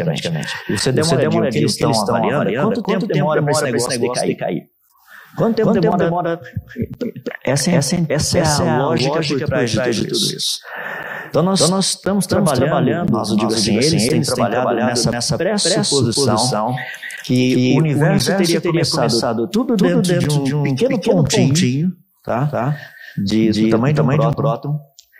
praticamente, e você der uma olhadinha no que eles estão avaliando, é quanto tempo demora para esse negócio decair? Quanto tempo demora? Essa é, essa é a lógica por trás de tudo isso. Então, nós Estamos trabalhando, nós eu digo assim, eles têm trabalhado nessa pressuposição que o universo teria começado tudo dentro de um pequeno pontinho, tá? De, do tamanho de um próton,